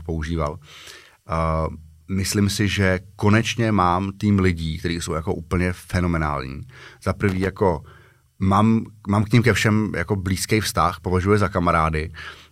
používal. Uh, myslím si, že konečně mám tým lidí, kteří jsou jako úplně fenomenální. Za prvý jako mám, mám k ním ke všem jako blízký vztah, považuji za kamarády,